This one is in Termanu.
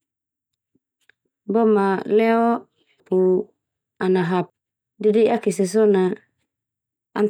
boma leo ana hapu dede'ak esa so na ana